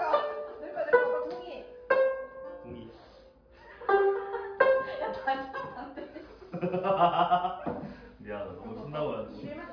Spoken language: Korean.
미안하다 너무 신나고 가지고